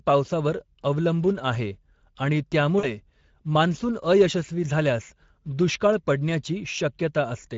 पावसावर अवलंबून आहे आणि त्यामुळे मान्सून अयशस्वी झाल्यास दुष्काळ पडण्याची शक्यता असते.